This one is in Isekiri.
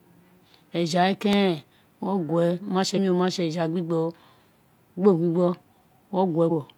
eja we keren wo gue oma se keren wo gue o ma se eja mimi o ma se eja gbigbe wo gba o mi gbi gbo gba gue kuro